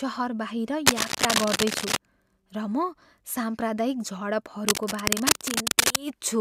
सहर बाहिर यात्रा गर्दैछु र म साम्प्रदायिक झडपहरूको बारेमा चिन्तित छु।